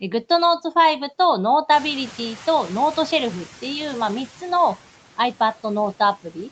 グッドノーツ5とノータビリティとノートシェルフっていう、まあ、3つの iPad ノートアプリ